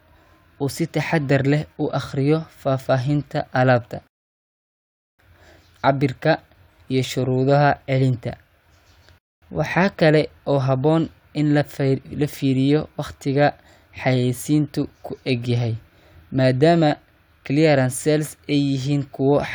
uu si taxadar leh u akhriyo faahfaahinta alaabta, cabbirka, iyo shuruudaha celinta. Waxa kale oo habboon in la fiiriyo wakhtiga xayeysiintu ku egyahay, maadaama clearance sales ay yihiin kuwo